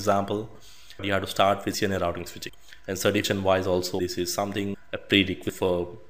example but you have to start with CCNA routing switching and certification wise also this is something a prerequisite for